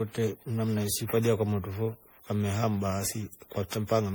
kwetre namna yesiifadhi hatri kwakomtru fo ukamehaa baasi ukatra mpaka ng'ama